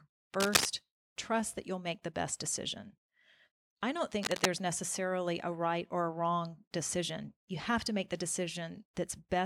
First, trust that you'll make the best decision. I don't think that there's necessarily a right or a wrong decision. You have to make the decision that's best